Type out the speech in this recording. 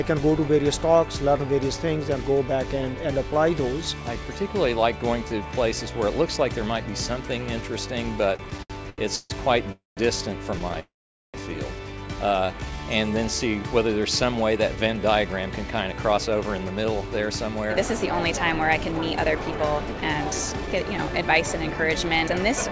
can go to various talks, learn various things, and go back and, and apply those. I particularly like going to places where it looks like there might be something interesting, but it's quite distant from my field uh, and then see whether there's some way that Venn diagram can kind of cross over in the middle there somewhere. This is the only time where I can meet other people and get you know advice and encouragement. And this